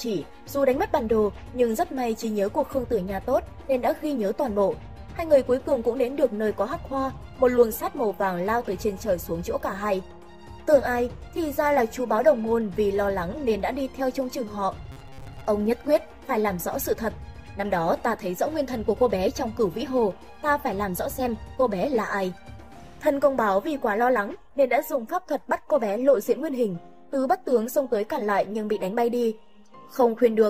chỉ, dù đánh mất bản đồ nhưng rất may chỉ nhớ cuộc Khương Tử nhà tốt nên đã ghi nhớ toàn bộ. Hai người cuối cùng cũng đến được nơi có hắc hoa, một luồng sát màu vàng lao từ trên trời xuống chỗ cả hai. Tưởng ai thì ra là chú báo đồng môn vì lo lắng nên đã đi theo trong trường họ. Ông nhất quyết phải làm rõ sự thật. Năm đó ta thấy rõ nguyên thần của cô bé trong cửu vĩ hồ, ta phải làm rõ xem cô bé là ai. Thân công báo vì quá lo lắng nên đã dùng pháp thuật bắt cô bé lộ diện nguyên hình. Tứ bắt tướng xông tới cản lại nhưng bị đánh bay đi. Không khuyên được